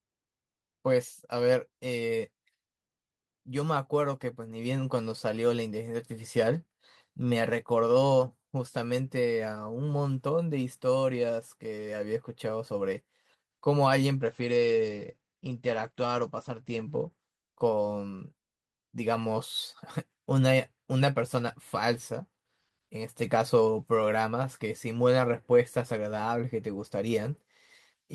Pues, a ver, eh, yo me acuerdo que, pues, ni bien cuando salió la inteligencia artificial, me recordó justamente a un montón de historias que había escuchado sobre cómo alguien prefiere interactuar o pasar tiempo con, digamos, una, una persona falsa, en este caso, programas que simulan respuestas agradables que te gustarían.